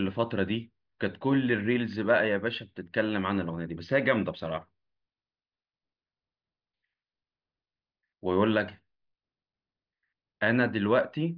الفترة دي كانت كل الريلز بقى يا باشا بتتكلم عن الأغنية دي بس هي جامدة بصراحة ويقول لك أنا دلوقتي